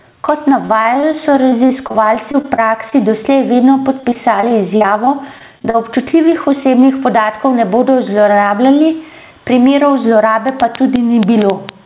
Kot navajajo, so raziskovalci v praksi doslej vedno podpisali izjavo, da občutljivih osebnih podatkov ne bodo zlorabljali, primerov zlorabe pa tudi ni bilo.